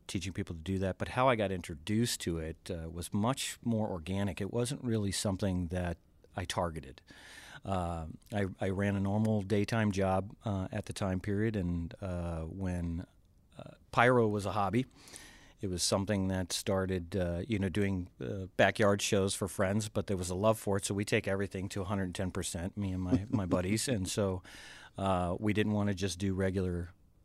teaching people to do that. But how I got introduced to it uh, was much more organic. It wasn't really something that I targeted. Uh, I, I, ran a normal daytime job uh, at the time period, and uh, when pyro was a hobby, it was something that started, uh, you know, doing uh, backyard shows for friends, but there was a love for it. So we take everything to 110%, me and my, my buddies. And so uh, we didn't want to just do regular